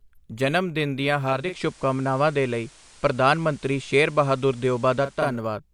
ਜਨਮ ਦਿਨ ਦੀਆਂ ਹਾਰਦਿਕ ਸ਼ੁਭ-ਕਾਮਨਾਵਾਂ ਦੇ ਲਈ ਪ੍ਰਧਾਨ ਮੰਤਰੀ ਸ਼ੇਰ ਬਹਾਦੁਰ ਦਿਉਬਾ ਦਾ ਧੰਨਵਾਦ।